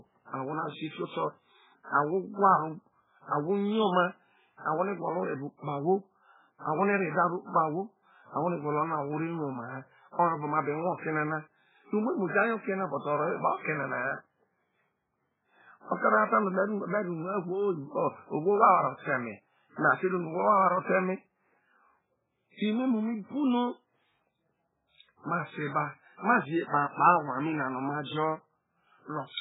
ahwo.